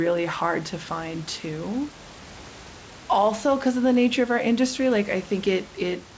really hard to find too. Also, because of the nature of our industry, like I think it it